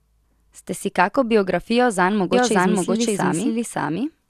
Ste si kako biografijo zanj mogoče izmislili sami?